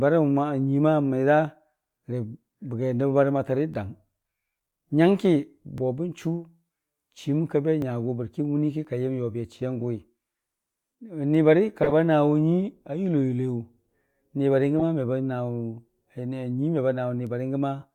nyuii amida rə baginəb bə barəm atari dang nyanki bo ki bən chu chiim kabe nyagʊ bərki wuniiki kayəm yobiya chiyangʊwi, nibari karba nawunyuii a ywoyuloi yʊ nibari gəma er nyuii n'gənyang me ba naa nibari